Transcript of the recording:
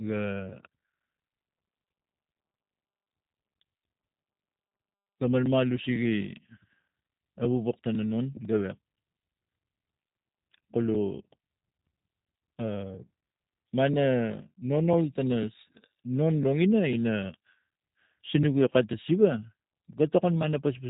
ga malmal usege a wog wok tano non gewek kulu a mana nonol tara non longina ina sinuk weak ta siva ga tokon man na